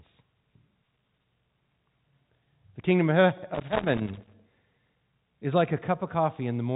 The kingdom of heaven is like a cup of coffee in the